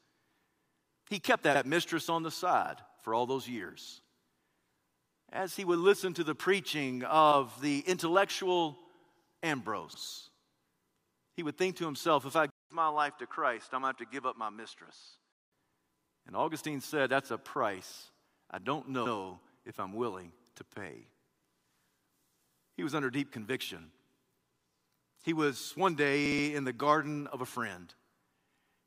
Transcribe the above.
He kept that mistress on the side for all those years. As he would listen to the preaching of the intellectual Ambrose, he would think to himself, if I give my life to Christ, I'm going to have to give up my mistress. And Augustine said, that's a price I don't know if I'm willing to pay. He was under deep conviction. He was one day in the garden of a friend.